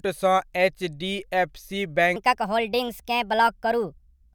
H D F C बैङ्क'क holdings केँ block करू।